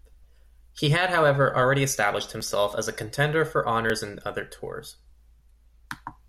He had, however, already established himself as a contender for honours in other Tours.